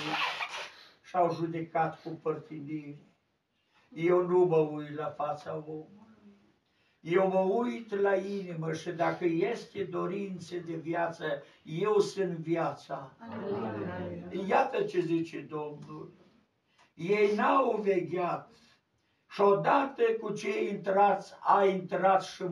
și au judecat cu părtinire. Eu nu mă uit la fața omului. Eu mă uit la inimă și dacă este dorințe de viață, eu sunt viața. Aleluia. Iată ce zice Domnul. Ei n-au vegheat și odată cu ce intrați, a intrat și